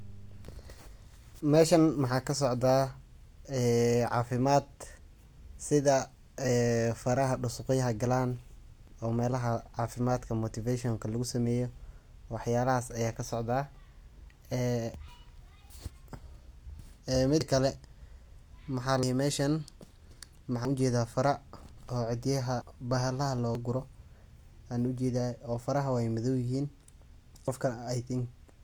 Meeshan maxa ka socda cafimad sidha; faraha dusugyadha galaan oo melaha cafimaadka motivation lagusameyo wax yalahas aya kasocda. Midakale maxaa ujeedha fara oo cidyaha bahala looga guro waxan ujedha faryaha way midhoy yihiin qofka I